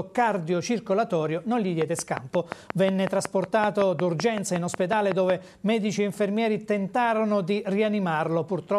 cardiocircolatorio non gli diede scampo. Venne trasportato d'urgenza in ospedale dove medici e infermieri tentarono di rianimarlo, purtroppo